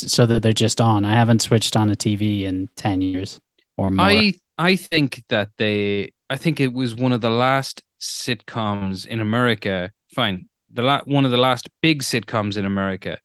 so that they're just on. I haven't switched on a TV in ten years or more. I I think that they. I think it was one of the last sitcoms in America. Fine, the la- one of the last big sitcoms in America